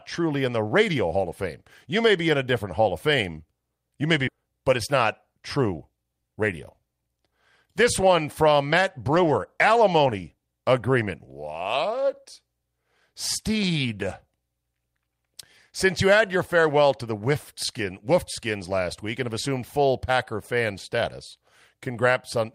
truly in the Radio Hall of Fame. You may be in a different Hall of Fame, you may be but it's not true radio. This one from Matt Brewer alimony agreement. What? Steed. Since you had your farewell to the Wiftskin, Wooftskins last week and have assumed full Packer fan status, congrats on,